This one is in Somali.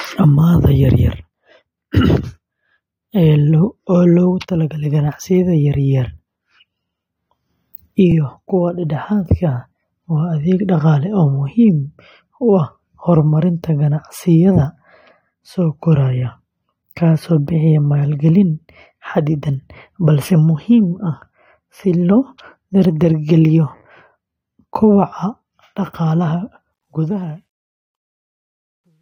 Amaahda yar-yar ee loogu talagalay ganacsiyada yaryar iyo kuwa dhexdhexaadka ah waa adeeg dhaqaale oo muhiim u ah horumarinta ganacsiyada soo koraya, kaasoo bixiyaa maalgelin xadidan balse muhiim ah si loo dardargeliyo koboca dhaqaalaha gudaha,